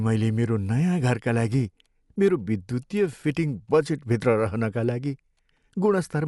मैले मेरो नयाँ घरका लागि मेरो विद्युतीय फिटिङ बजेटभित्र रहनका लागि गुणस्तरमा